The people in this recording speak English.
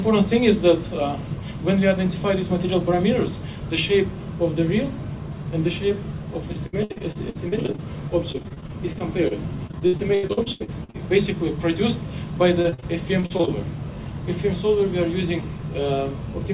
important thing is that uh, when we identify these material parameters, the shape of the real and the shape of estimated, estimated object is compared. The estimated object basically produced by the FEM solver. FEM solver we are using uh,